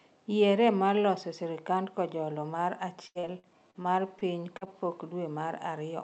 yiere mar loso sirikand kojolo mar achiel mar piny kapok dwe mar ariyo